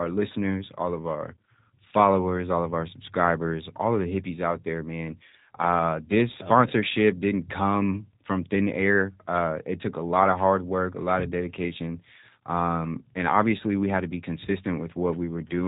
our listeners, all of our followers, all of our subscribers, all of the hippies out there, man. Uh, this oh, sponsorship didn't come from thin air. Uh, it took a lot of hard work, a lot of dedication, um, and obviously we had to be consistent with what we were doing.